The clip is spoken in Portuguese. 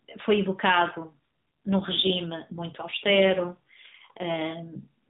foi educado num regime muito austero, uh,